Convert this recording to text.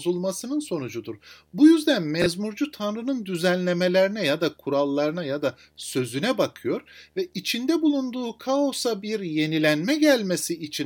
bozulmasının sonucudur. Bu yüzden mezmurcu Tanrı'nın düzenlemelerine ya da kurallarına ya da sözüne bakıyor ve içinde bulunduğu kaosa bir yenilenme gelmesi için